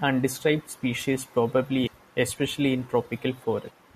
undescribed species probably especially in tropical forests.